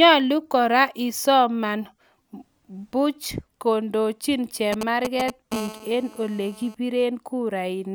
Nyalu kora isoman muuch kondochi chemarget biik eng olekipiree kurainik